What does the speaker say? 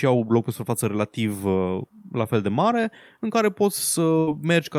au loc pe surfață relativ uh, la fel de mare în care poți să mergi ca,